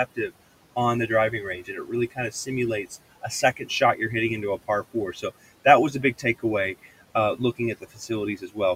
receptive on the driving range and it really kind of simulates a second shot you're hitting into a par four. So that was a big takeaway uh, looking at the facilities as well